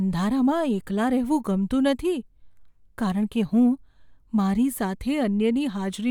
અંધારામાં એકલા રહેવું ગમતું નથી કારણ કે હું મારી સાથે અન્યની હાજરીની